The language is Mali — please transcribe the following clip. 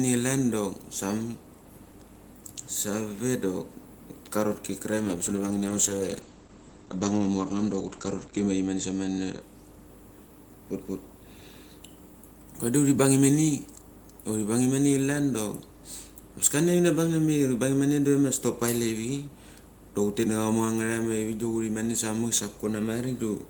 klan dok Sam. Asave dok, hutet ka rotki kriak ma anabas hunavang saveia abangam ma morngam dok hutet karotki ma imene same ia putput. Kule da huri bangimene huri bangimene huri bangimene klan dok anahgabas klan kibangimameir hubanggimene da va ma stok pail iavichei. Dok hutet navat kama angaman avik da huri mene ia shap cona marik da